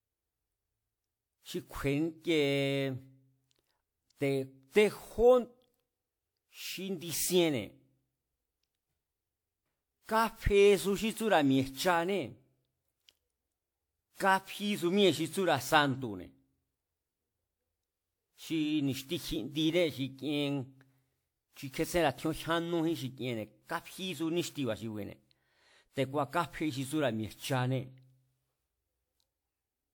xi kju̱e̱e íkiee, te̱ tejó xi nchisienne̱ káfesu xí tsúra̱ mi̱e̱jchanée̱, kafísu míée̱ xi tsúra̱ mi̱e̱ santu̱ne̱, xi ni̱xti kjindinee̱ xi kien xi kjétsénra̱ tyón jyán nújí xi kienne̱, káfísu níxtiba̱ xi kuine̱ te̱ku̱a̱ káfe xi tsúra̱ mi̱e̱jchanée̱,